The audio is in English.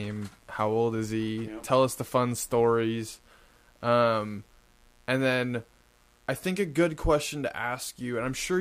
name how old is he yep. tell us the fun stories um and then i think a good question to ask you and i'm sure